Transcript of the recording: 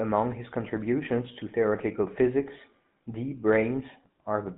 Among his contributions to theoretical physics, D-branes are the